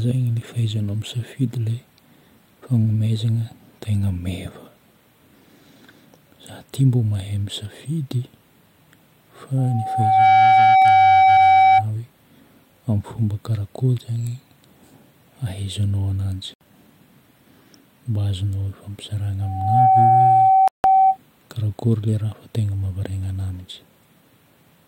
zagny ilay fahaizanao misafidy ilay fagnomezana tegna meva. Za ty mba mahay misafidy fa ny fahaizanao zagny tegna mahavariagna anahy hoe amin'ny fomba karakory zagny no ahaizanao ananjy. Mba azonao ampizarana aminahy ve hoe karakory ilay raha fa tegna mahavariagna anahy mihitsy?